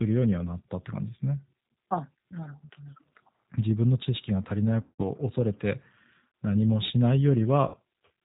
るようにはなったって感じですね。はい、あなるほどなるほど。自分の知識が足りないを恐れて何もしないよりは